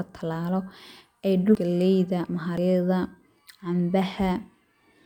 la talaalo ay dhulka gelayda, maharageeda, cambaha,